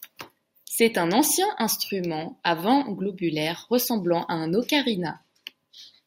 C'est un ancien instrument à vent globulaire ressemblant à un ocarina.